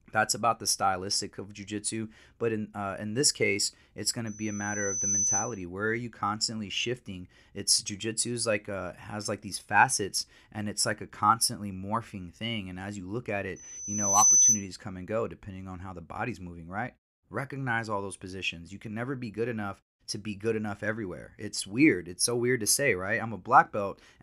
that's about the stylistic of jujitsu. But in uh, in this case, it's going to be a matter of the mentality. Where are you constantly shifting? It's is like a, uh, has like these facets, and it's like a constantly morphing thing. And as you look at it, you know opportunities come and go depending on how the body's moving, right? recognize all those positions. You can never be good enough to be good enough everywhere. It's weird. It's so weird to say, right? I'm a black belt